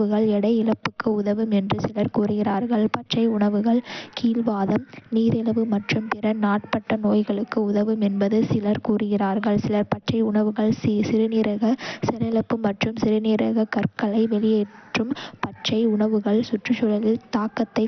உணவுகள் எடை இழப்புக்கு உதவும் என்று சிலர் கூறுகிறார்கள். பச்சை உணவுகள் கீல்வாதம், நீரிழிவு மற்றும் பிற நாட்பட்ட நோய்களுக்கு உதவும் என்று சிலர் கூறுகிறார்கள். சிலர் பச்சை உணவுகள் சிறுநீரக செயலிழப்பு மற்றும் சிறுநீரகக் கற்களை வெளியேற்றும்.பச்சை உணவுகள் சுற்றுச்சூழலில் தாக்கத்தை